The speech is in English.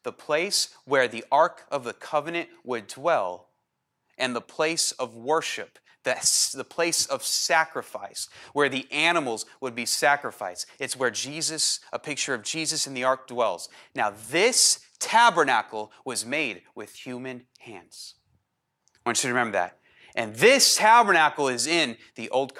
the place where the ark of the covenant would dwell, and the place of worship, the, the place of sacrifice, where the animals would be sacrificed. It's where Jesus, a picture of Jesus in the ark, dwells. Now, this tabernacle was made with human hands. I want you to remember that. And this tabernacle is in the old